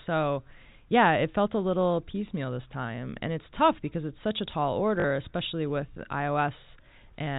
So, yeah, it felt a little piecemeal this time, and it's tough because it's such a tall order, especially with iOS and